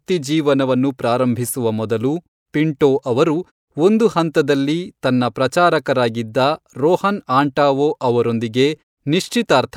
ವೃತ್ತಿಜೀವನವನ್ನು ಪ್ರಾರಂಭಿಸುವ ಮೊದಲು, ಪಿಂಟೋ ಅವರು ಒಂದು ಹಂತದಲ್ಲಿ ತನ್ನ ಪ್ರಚಾರಕರಾಗಿದ್ದ ರೋಹನ್ ಆಂಟಾವೊ ಅವರೊಂದಿಗೆ ನಿಶ್ಚಿತಾರ್ಥ